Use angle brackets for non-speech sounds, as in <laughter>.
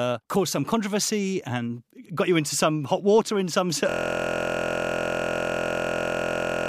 uh, caused some controversy and got you into some hot water in some <laughs> circles.